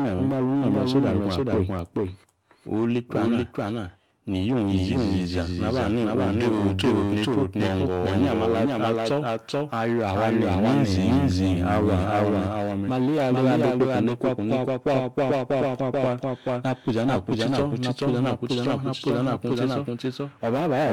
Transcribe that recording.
ne̱me̱ angba alung ne̱me̱ so that akung iyi izi izi izi iza. Na aba hani otsoru okunechu kpongo inyi ame̱ alatso awi yafa ni. Mizenyi awa awa me̱. Maleeyi ali mada ekwoku niku apua apua apua apua apua, napu izinna kung tsitso̱, napu izi ana kung tsitso̱ napu izi ana kung tsitso̱